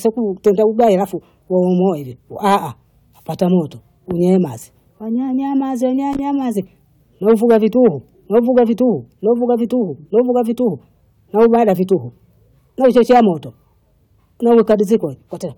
wesekutendaubaye waumoa hivyo wapata moto kwenye i mazi, anyanyamaze anyanyamaze niwuvuga vituhu niwuvuga vituhu niwuvuga vituhu niwuvuga vituhu, naibada vituhu, nauchochea moton nawe kadizikoapi kata